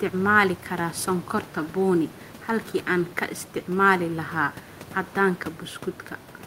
isticmaali karaa sonkorta bunni halkii aan ka isticmaali lahaa cadaanka buskudka